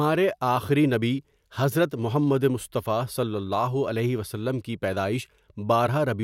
ہمارے آخری نبی حضرت محمد مصطفیٰ صلی اللہ علیہ وسلم کی پیدائش بارہ ربیع